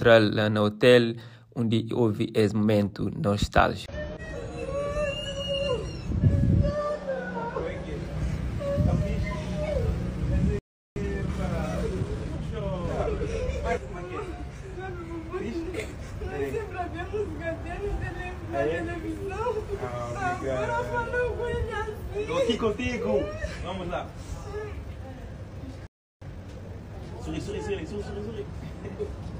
lá no hotel, onde houve esse momento nostálgico. na é televisão. Agora fala coisa assim. Estou aqui contigo. Vamos lá. Sorri, sorri, sorri, sorri, sorri.